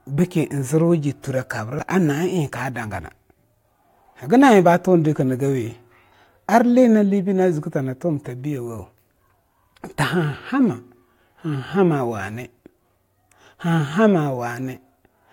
bke bken zirwuji turekabrta a na'a eing kadangana hagna eing ba tundikei ngawi? Ar lina libei na zke ta ntuwam ta biyawo, ta hanhama, hanhuma wani, han hama wani,